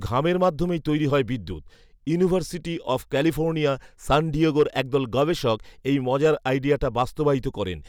ঘামের মাধ্যমেই তৈরি হয় বিদ্যুৎ৷ ইউনিভার্সিটি অফ ক্যালিফোর্নিয়া, সান ডিয়েগোর একদল গবেষক এই মজার আইডিয়াটা বাস্তবায়িত করেন৷